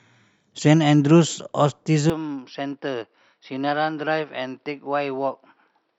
Saint Andrew's Austism Center Sinaran Drive and Teck Whye Walk